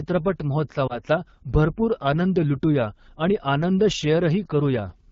चित्रपट महोत्सवाचा भरपूर आनंद ल़ुटुया आणि आनंद शेअरही करूया.